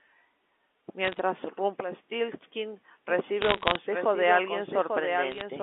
Mientras Rumplestiltskin recibe un consejo de alguien sorprendente.